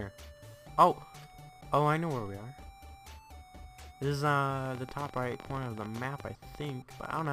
Oh! Oh, I know where we are. This is uh, the top right corner of the map, I think. But I don't know